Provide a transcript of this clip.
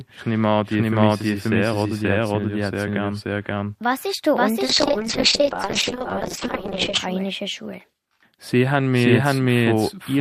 Ich nehme an, die vermissen sie sehr, oder? Die hätten sie natürlich sehr gern. Was ist der Unterschied zwischen Basler und ukrainischer Schule? Sie haben mir jetzt von Ihrer